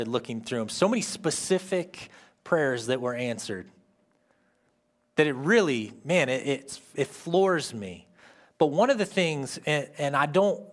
looking through him. So many specific prayers that were answered. That it really, man, it, it, it floors me. But one of the things, and, and I don't